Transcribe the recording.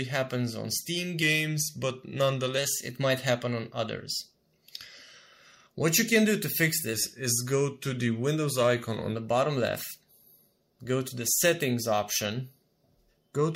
happens on Steam games, but nonetheless it might happen on others. What you can do to fix this is go to the Windows icon on the bottom left, go to the settings option, go to